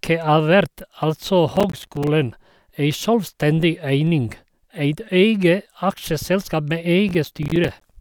av vert altså høgskulen ei sjølvstendig eining, eit eige aksjeselskap med eige styre.